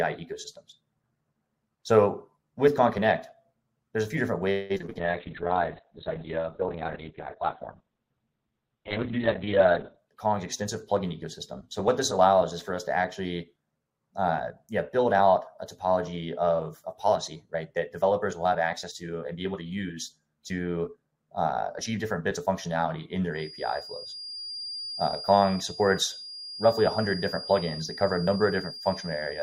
ecosystems. So with Kong Konnect, there's a few different ways that we can actually drive this idea of building out an API platform. And we can do that via Kong's extensive plugin ecosystem. So what this allows is for us to actually uh, yeah, build out a topology of a policy, right, that developers will have access to and be able to use to uh, achieve different bits of functionality in their API flows. Uh, Kong supports roughly 100 different plugins that cover a number of different functional areas,